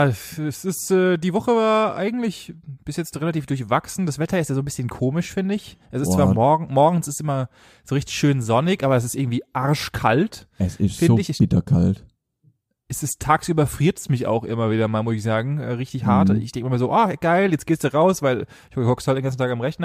es ist, äh, die Woche war eigentlich bis jetzt relativ durchwachsen. Das Wetter ist ja so ein bisschen komisch, finde ich. Es ist Boah. zwar morgen, morgens ist immer so richtig schön sonnig, aber es ist irgendwie arschkalt. Es ist so ich. bitterkalt es ist tagsüber friert es mich auch immer wieder mal, muss ich sagen, äh, richtig hart. Mhm. Ich denke immer so, ah, oh, geil, jetzt gehst du raus, weil ich hockst halt den ganzen Tag am Rechner